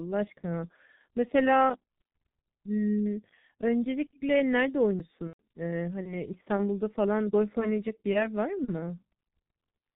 Allah aşkına. Mesela hmm, öncelikle nerede oynuyorsun? Ee, hani İstanbul'da falan golf oynayacak bir yer var mı?